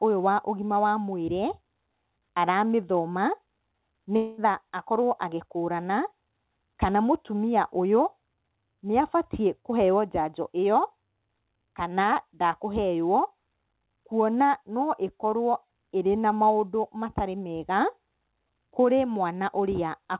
ũyũ wa ũgima wa mwĩrĩ, aramĩthoma nĩ getha akorwo agĩkũrana kana mũtumia ũyũ, nĩ abatiĩ kũheyo njanjo ĩyo, kana ndekũheywo kuona no ĩkorwo ĩrĩ na maũndũ matarĩ mega kũrĩ mwana ũrĩa